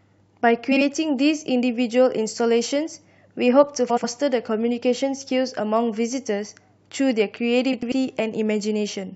by creating these individual installations we hope to foster the communication skills among visitors through their creativity and imagination